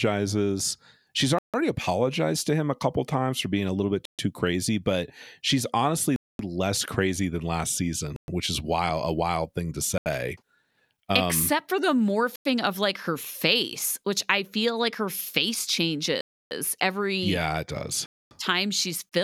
apologizes. She's already apologized to him a couple times for being a little bit too crazy, but she's honestly less crazy than last season, which is wild a wild thing to say. Um, Except for the morphing of like her face, which I feel like her face changes every yeah, it does. time she's